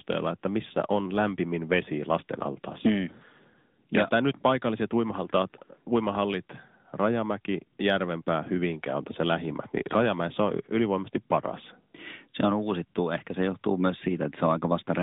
perusteella, että missä on lämpimmin vesi lasten altaassa. Mm. Ja, tämä nyt paikalliset uimahaltaat, uimahallit, Rajamäki, Järvenpää, Hyvinkää on tässä lähimmät, niin Rajamäessä on ylivoimasti paras. Se on uusittu. Ehkä se johtuu myös siitä, että se on aika vasta